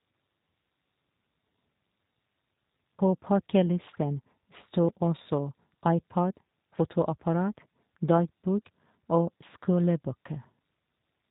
På pakkelisten står også iPod, fotoapparat, dagbok - og skolebøker.